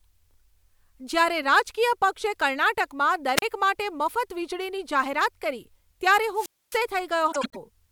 જ્યારે રાજકીય પક્ષે કર્ણાટકમાં દરેક માટે મફત વીજળીની જાહેરાત કરી, ત્યારે થઈ ગયો હતો.